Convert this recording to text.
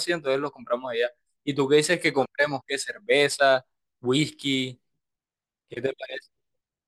así, entonces lo compramos allá. ¿Y tú qué dices que compremos? ¿Qué cerveza? ¿Whisky? ¿Qué te parece?